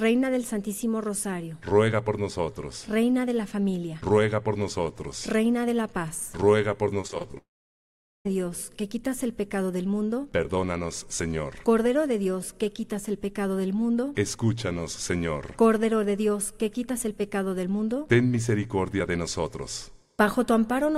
Reina del Santísimo Rosario. Ruega por nosotros. Reina de la familia. Ruega por nosotros. Reina de la paz. Ruega por nosotros. Dios, que quitas el pecado del mundo. Perdónanos, Señor. Cordero de Dios, que quitas el pecado del mundo. Escúchanos, Señor. Cordero de Dios, que quitas el pecado del mundo. Ten misericordia de nosotros. Bajo tu amparo